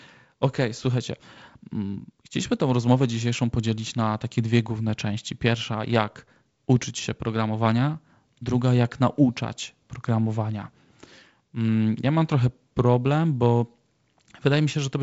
Okej, okay, słuchajcie. Mm, chcieliśmy tą rozmowę dzisiejszą podzielić na takie dwie główne części. Pierwsza, jak uczyć się programowania, druga, jak nauczać programowania. Mm, ja mam trochę problem, bo wydaje mi się, że to